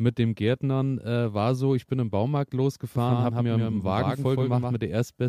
mit dem Gärtnern, äh, war so, ich bin im Baumarkt losgefahren, habe mir einen Wagen voll gemacht mit der erstbesten